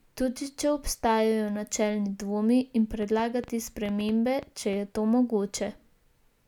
tudi če obstajajo načelni dvomi, in predlagati spremembe, če je to mogoče.